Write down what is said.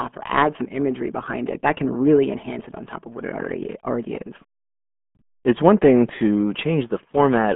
or add some imagery behind it, that can really enhance it on top of what it already already is. It's one thing to change the format